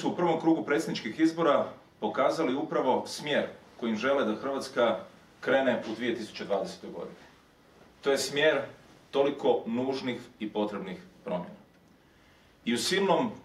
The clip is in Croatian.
su u prvom krugu predsjedničkih izbora pokazali upravo smjer kojim žele da Hrvatska krene u 2020. godini. To je smjer toliko nužnih i potrebnih promjena. I u silnom